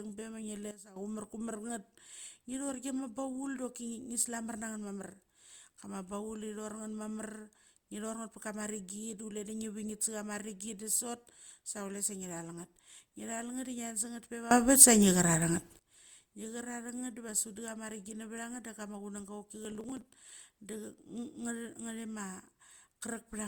bema sa achumar chumar nget, nge thotch giama baul doki ngi slamar nget mamar. Kama baulde thornget mamar, nge thornget mit kama rengi de chule de ngi vengnget sa chama rengide spt sa chule sa ngthal uget. Ngthal uget de ngiang sangng pe va vet sa ngecharengget. Nge chareng nget deva sianda chama rengi vevarang nget da kama kungnga koki chalunget ma krak pa